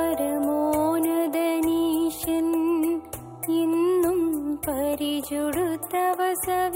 പരമോനദനീശൻ ഇന്നും പരിചുടുത്തവ